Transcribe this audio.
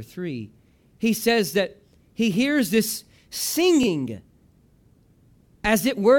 three, he says that he hears this singing as it were